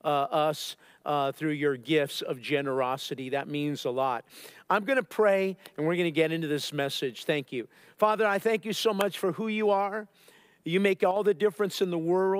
uh, us uh, through your gifts of generosity. That means a lot. I'm going to pray and we're going to get into this message. Thank you. Father, I thank you so much for who you are. You make all the difference in the world.